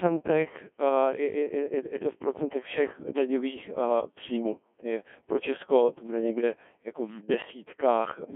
procentech, uh, je, je, je, je to v procentech všech daňových uh, příjmů. Je, pro Česko to bude někde jako v desítkách,